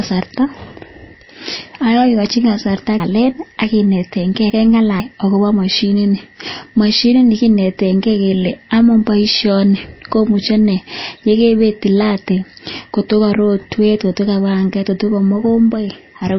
kasarta akiyekagekochi kasarta kengololchi agenetenbgei akobo mashinit ni kenetengei Kole amun baishoni komuche inei iweitilate kotokarorwet kotokabanget kotokarorwet anan